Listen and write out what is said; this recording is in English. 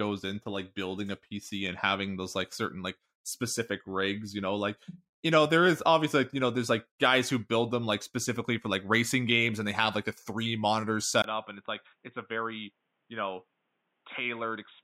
goes into like building a PC and having those like certain like specific rigs, you know, like you know, there is obviously like, you know, there's like guys who build them like specifically for like racing games and they have like the three monitors set up and it's like it's a very, you know, tailored